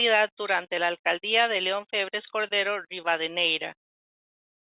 realidad durante la alcaldía de León Febres-Cordero Ribadeneyra.